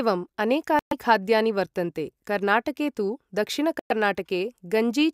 एवम् अनेकानि खाद्यानि वर्तन्ते कर्नाटके तु दक्षिणकर्नाटके गञ्जि